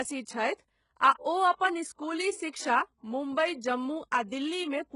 छथि, आ ओ अपन स्कूली शिक्षा मुंबइ, जम्मू, आ दिल्ली मे